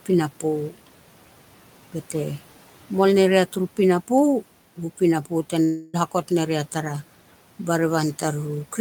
pinapo. Bete mol ne ria turu pinapo, bu pinapo tena hakot ne ria tara barevan tariru.